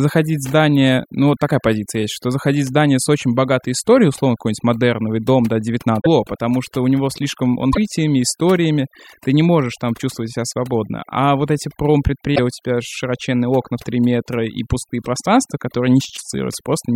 заходить в здание, ну, вот такая позиция есть, что заходить в здание с очень богатой историей, условно, какой-нибудь модерновый дом до да, 19 тяжело, потому что у него слишком, он событиями, историями, ты не можешь там чувствовать себя свободно. А вот эти промпредприятия, у тебя широченные окна в 3 метра и пустые пространства, которые ни с чем ассоциируются, просто